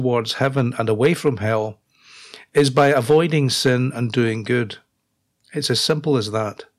towards heaven and away from hell is by avoiding sin and doing good. It's as simple as that.